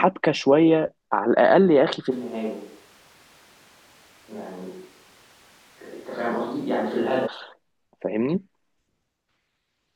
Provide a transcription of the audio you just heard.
حبكة شوية على الأقل يا أخي في النهاية يعني أنت فاهم قصدي يعني في الهدف فاهمني